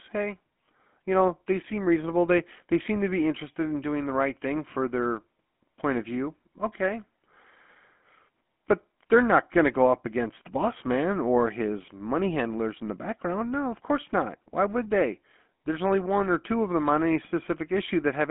Hey, you know, they seem reasonable. They they seem to be interested in doing the right thing for their point of view. Okay, they're not going to go up against the boss man or his money handlers in the background. No, of course not. Why would they? There's only one or two of them on any specific issue that have